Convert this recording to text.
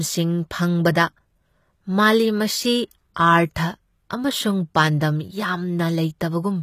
ꯐꯪꯕꯗ ꯃꯥꯂꯦꯝ ꯑꯁꯤ ꯑꯔꯊ ꯑꯃꯁꯨꯡ ꯄꯥꯟꯗꯝ ꯌꯥꯝꯅ ꯂꯩꯇꯕꯒꯨꯝ